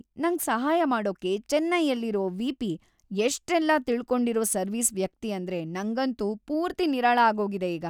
ನಂಗ್ ಸಹಾಯ ಮಾಡೋಕೆ ಚೆನ್ನೈಯಲ್ಲಿರೋ ವಿ.ಪಿ. ಎಷ್ಟೆಲ್ಲ ತಿಳ್ಕೊಂಡಿರೋ ಸರ್ವಿಸ್‌ ವ್ಯಕ್ತಿ ಅಂದ್ರೆ ನಂಗಂತೂ ಪೂರ್ತಿ ನಿರಾಳ ಆಗೋಗಿದೆ ಈಗ.